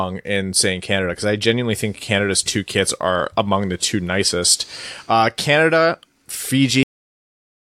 in saying Canada because I genuinely think Canada's two kits are among the two nicest. Uh, Canada, Fiji New